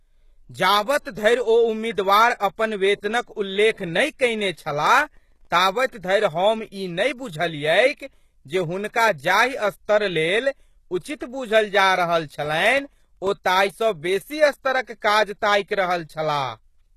जाबत धरि ओ उम्मीदवार अपन वेतनक उल्लेख नहि कयने छलाह ताबत धरि हम ई नहि बुझलियैक जे हुनका जाहि स्तरलेल उचित बूझल जा रहल छलनि ओ ताहिसँ बेसी स्तरक काज ताकि रहल छलाह।